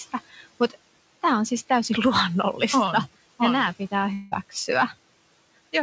Mutta tämä on siis täysin luonnollista on, on. ja nämä pitää hyväksyä. Joo,